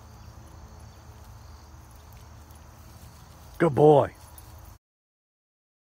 Good boy. Right here.